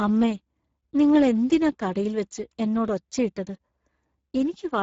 അമ്മേ! നിങ്ങൾ എന്തിനാ കടയിൽവച്ച് എന്നോട് ഒച്ചയിട്ടത് , എനിക്ക്